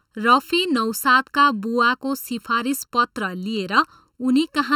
रफी नौसादका बुवाको सिफारिस पत्र लिएर उनीकहाँ